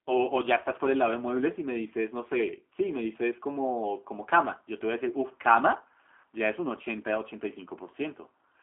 o, o ya estás por el lado de muebles y me dices, no sé, sí, me dices como, como cama. Yo te voy a decir, uff, cama, ya es un ochenta ochenta y cinco por ciento